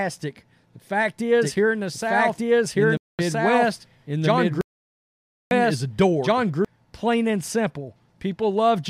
The fact is, here in the South, in the Midwest, Jon Gruden is adored. Plain and simple. People love